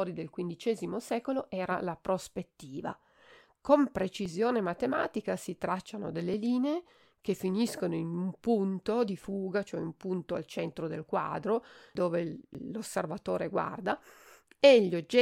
del XV secolo era la prospettiva. Con precisione matematica si tracciano delle linee che finiscono in un punto di fuga, cioè un punto al centro del quadro dove l'osservatore guarda, e gli oggetti